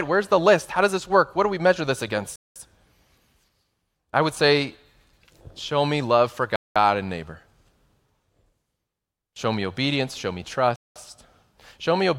Where's the list? How does this work? What do we measure this against? I would say, show me love for God and neighbor. Show me obedience, show me trust. Show me